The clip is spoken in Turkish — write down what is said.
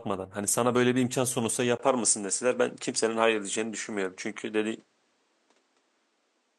bakmadan hani sana böyle bir imkan sunulsa yapar mısın deseler ben kimsenin hayır edeceğini düşünmüyorum. Çünkü dedi